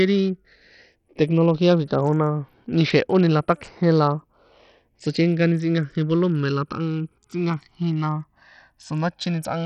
ri tecnología kuikao na nixe̱hó ni na ṭákjen, la tsochenkani tsꞌinkajin volumen la tꞌa tsꞌinkajin na, tsondacheni